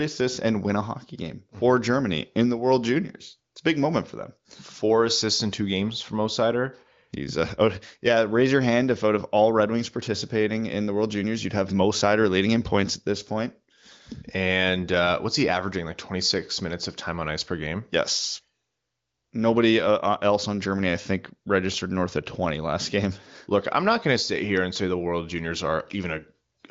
assists, and win a hockey game for Germany in the World Juniors. It's a big moment for them. Four assists in two games for Mo Seider. He's a uh, oh, yeah. Raise your hand if out of all Red Wings participating in the World Juniors, you'd have Mo Seider leading in points at this point. And uh, what's he averaging? Like twenty six minutes of time on ice per game. Yes. Nobody uh, uh, else on Germany, I think, registered north of twenty last game. Look, I'm not going to sit here and say the World Juniors are even a